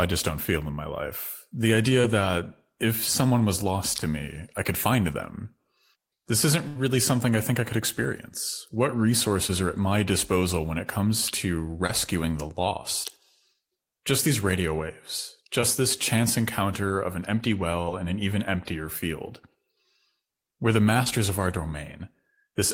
I just don't feel in my life. The idea that if someone was lost to me, I could find them. This isn't really something I think I could experience. What resources are at my disposal when it comes to rescuing the lost? Just these radio waves, just this chance encounter of an empty well in an even emptier field. We're the masters of our domain, this